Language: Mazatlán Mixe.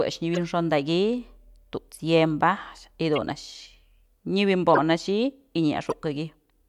a'ax nyë wi'ixondakyë tut's yëmbë a'ax y dun a'ax nyëwi'inbonaxi y nyaxukëkyë.